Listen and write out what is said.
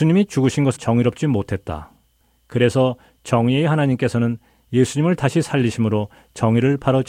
죽으신 것은 정의롭지 못했다. 그래서 정의의 하나님께서는 예수님을 다시 살리심으로 정의를 바로